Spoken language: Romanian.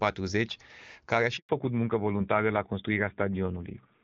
40, care a și făcut muncă voluntară la construirea stadionului.